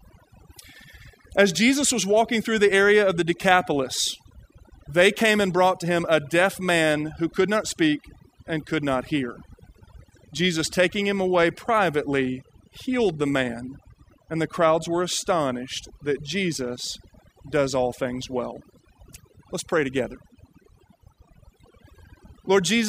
As Jesus was walking through the area of the Decapolis, they came and brought to him a deaf man who could not speak and could not hear. Jesus, taking him away privately, healed the man, and the crowds were astonished that Jesus does all things well. Let's pray together. Lord Jesus,